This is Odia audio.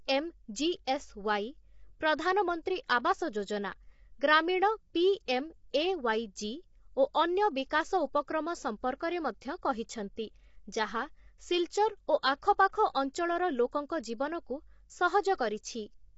ପି.ଏମ୍‌.ଜି.ଏସ୍‌.ୱାଇ., ପ୍ରଧାନମନ୍ତ୍ରୀ ଆବାସ ଯୋଜନା, ଗ୍ରାମୀଣ ପି.ଏମ୍‌.ଏ.ୱାଇ.ଜି ଓ ଅନ୍ୟ ବିକାଶ ଉପକ୍ରମ ସମ୍ପର୍କରେ ମଧ୍ୟ କହିଛନ୍ତି, ଯାହା ସିଲଚର ଓ ଆଖପାଖ ଅଞ୍ଚଳର ଲୋକଙ୍କ ଜୀବନକୁ ସହଜ କରିଛି